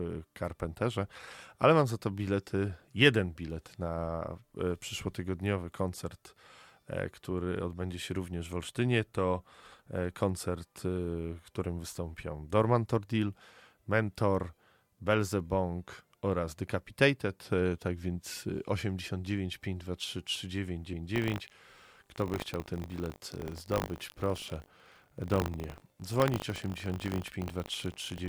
Carpenterze, ale mam za to bilety, jeden bilet na przyszłotygodniowy koncert, który odbędzie się również w Olsztynie. To koncert, w którym wystąpią Dorman Tordil, Mentor, Belzebong, oraz Decapitated, e, tak więc 89 523 3999. Kto by chciał ten bilet e, zdobyć, proszę e, do mnie dzwonić 89 523